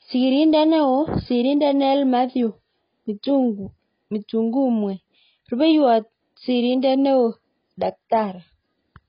Sirindet neoo(sirindet nell Methew Mtigumwe. Rupeiywot sirindet neoo-Dkt